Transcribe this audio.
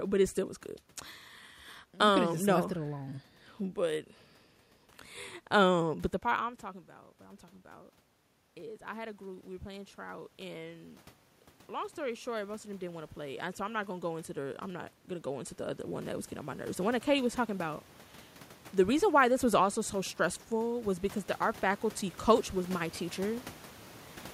but it still was good um, just no. left it alone. But um, but the part I'm talking about, what I'm talking about, is I had a group. We were playing trout, and long story short, most of them didn't want to play. And so I'm not gonna go into the. I'm not gonna go into the other one that was getting on my nerves. The one that Katie was talking about. The reason why this was also so stressful was because the art faculty coach was my teacher.